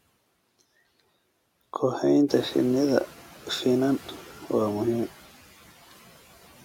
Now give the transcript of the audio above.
Ku haynta shinnida finan waa muhiim.